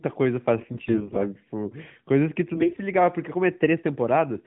coisa faz sentido, sabe? Tipo, coisas que tu nem se ligava, porque como é três temporadas,